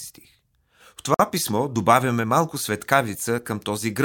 стих. В това писмо добавяме малко светкавица към този гръм,